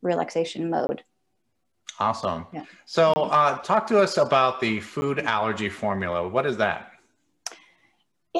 relaxation mode. Awesome. Yeah. So, uh, talk to us about the food allergy formula. What is that?